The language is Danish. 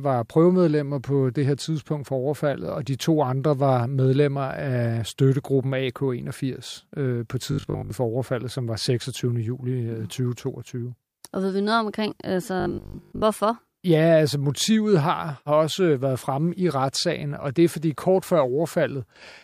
var prøvemedlemmer på det her tidspunkt for overfaldet, og de to andre var medlemmer af støttegruppen AK81 øh, på tidspunktet for overfaldet, som var 26. juli 2022. Øh, og ved vi noget omkring, altså, hvorfor? Ja, altså motivet har, har også været fremme i retssagen, og det er fordi kort før overfaldet,